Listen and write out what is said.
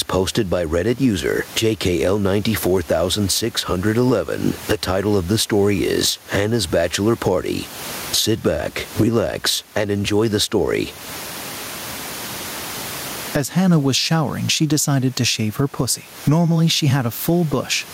posted by Reddit user JKL94611. The title of the story is Hannah's Bachelor Party. Sit back, relax, and enjoy the story. As Hannah was showering, she decided to shave her pussy. Normally, she had a full bush,